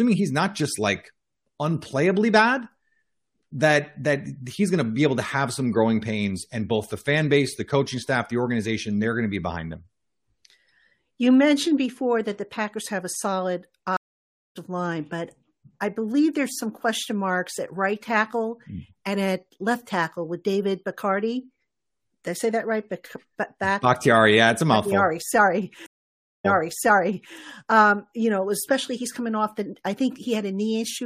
assuming he's not just like unplayably bad. That that he's going to be able to have some growing pains, and both the fan base, the coaching staff, the organization, they're going to be behind him. You mentioned before that the Packers have a solid offensive line, but I believe there's some question marks at right tackle hmm. and at left tackle with David Bacardi. Did I say that right? Bac- Bakhtiari, yeah, it's a mouthful. Bakhtiari, sorry. Um, you know, especially he's coming off the. I think he had a knee issue,